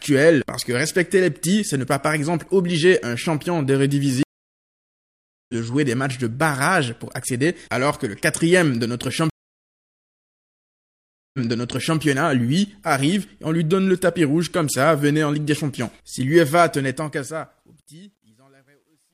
actuelle, parce que respecter les petits, c'est ne pas par exemple obliger un champion de Redivisie, de jouer des matchs de barrage pour accéder, alors que le quatrième de notre championnat, lui, arrive et on lui donne le tapis rouge comme ça, venez en Ligue des Champions. Si l'UEFA tenait tant qu'à ça aux petits, ils enlèveraient aussi